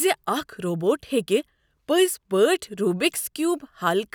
ز اکھ روبوٹ ہیٚکہ پٔزۍ پٲٹھۍ روبکس کیوب حل